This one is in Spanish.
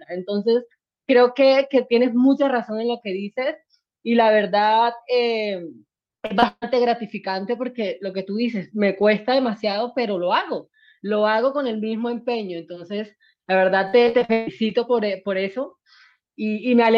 Entonces, creo que, que tienes mucha razón en lo que dices y la verdad... Eh, es bastante gratificante porque lo que tú dices, me cuesta demasiado, pero lo hago, lo hago con el mismo empeño. Entonces, la verdad te, te felicito por, e- por eso y, y me